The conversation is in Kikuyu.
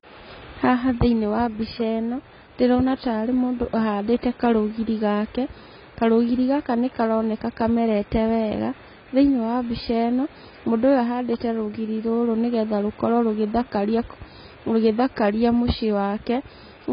Haha thĩinĩ wa mbica ĩno, ndĩrona ta arĩ mũndũ ahandĩte karũgiri gake. Karũgiri gaka nĩkaroneka kamerete wega. Thĩinĩ wa mbica ĩno, mũndũ ũyũ ahandĩte rũgiri rũrũ nĩgetha rũkorwo rũgĩthakaria mũciĩ wake,